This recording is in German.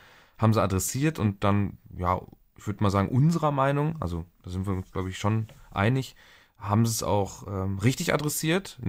haben sie adressiert und dann, ja, ich würde mal sagen, unserer Meinung, also da sind wir uns, glaube ich, schon einig, haben sie es auch ähm, richtig adressiert,